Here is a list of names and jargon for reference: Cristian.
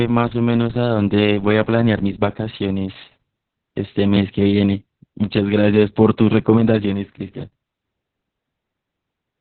más o menos a dónde voy a planear mis vacaciones este mes que viene. Muchas gracias por tus recomendaciones, Cristian.